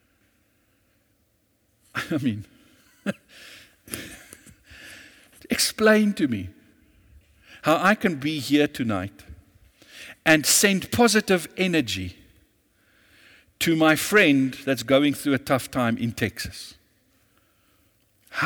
I mean, explain to me how I can be here tonight and send positive energy to my friend that's going through a tough time in Texas. How